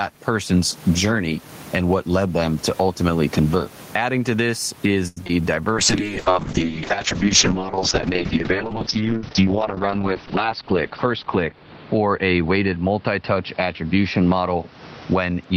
that person's journey and what led them to ultimately convert? Adding to this is the diversity of the attribution models that may be available to you. Do you want to run with last click, first click, or a weighted multi touch attribution model when